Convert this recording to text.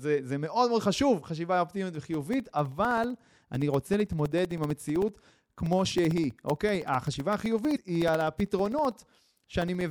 זה, זה מאוד מאוד חשוב, חשיבה אופטימית וחיובית, אבל אני רוצה להתמודד עם המציאות כמו שהיא, אוקיי? החשיבה החיובית היא על הפתרונות שאני מביא